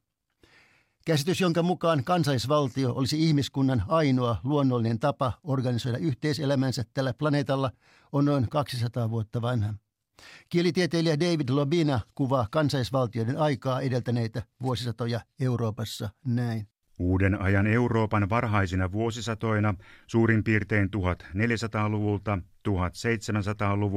Käsitys, jonka mukaan kansallisvaltio olisi ihmiskunnan ainoa luonnollinen tapa organisoida yhteiselämänsä tällä planeetalla, on noin 200 vuotta vanha. Kielitieteilijä David Lobina kuvaa kansallisvaltioiden aikaa edeltäneitä vuosisatoja Euroopassa näin. Uuden ajan Euroopan varhaisina vuosisatoina, suurin piirtein 1400-luvulta 1700-luvulle,